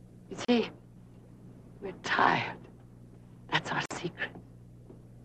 You see, we're tired. That's our secret.